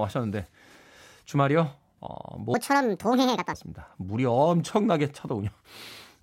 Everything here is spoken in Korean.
하셨는데. 주말이요? 어, 모처럼 동해에 갔다 왔습니다. 물이 엄청나게 차더군요.